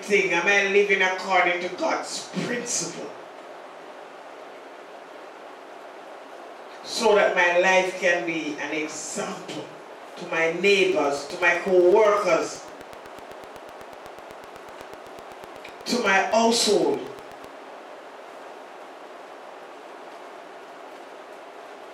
thing? Am I living according to God's principle? so that my life can be an example to my neighbors, to my co-workers, to my household,